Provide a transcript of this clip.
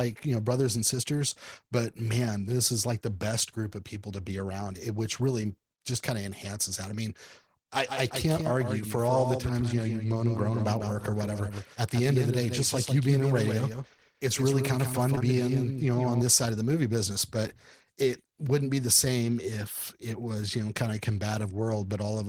like, you know, brothers and sisters, but man, this is like the best group of people to be around, which really just kind of enhances that. I mean, I, I can't argue for all the times, you know, you moan and groan about work or whatever. At the end of the day, just like you being in radio, it's really kind of fun to be in, you know, on this side of the movie business, but it wouldn't be the same if it was you know kind of combative world but all of